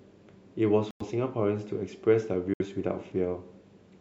it was for Singaporeans to express their views without fear